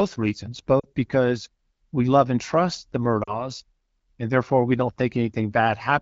both reasons, both because we love and trust the Murdaughs, and therefore we don't think anything bad happened